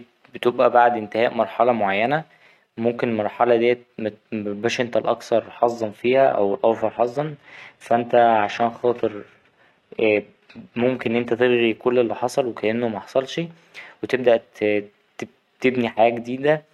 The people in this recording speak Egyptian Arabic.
بتوبقى بعد إنتهاء مرحلة معينة ممكن المرحلة دي متـ ـ متبقاش إنت الأكثر حظا فيها أو الأوفر حظا فا أنت عشان خاطر ممكن إن أنت تلغي كل اللي حصل وكأنه محصلشي وتبدأ تـ ـ تبـ ـ تبني حياة جديدة